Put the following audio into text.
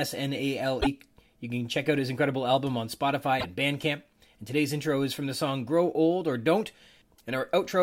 S N A L E. You can check out his incredible album on Spotify and Bandcamp. And today's intro is from the song Grow Old or Don't, and our outro